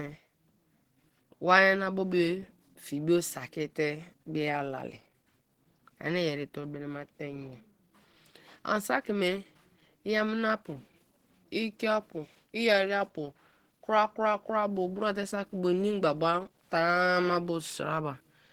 wa nyana bo be fie bo saki te be alali, ani yeri i torubele ma tein ye; an saki me i aminapa, ikiapu, i ere-apu kwra kwra bo bro te saki bo, inim gba tan-a ama bo sra ba